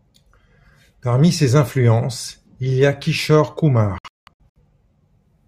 Parmi ses influences, il y a Kishore Kumar.